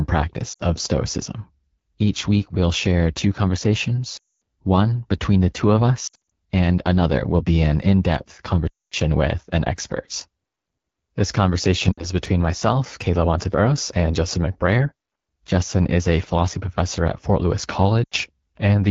practice of Stoicism. Each week, we'll share two conversations one between the two of us, and another will be an in depth conversation with an expert. This conversation between myself, Caleb Ontiveros, and Justin McBrayer. Justin is a philosophy professor at Fort Lewis College and the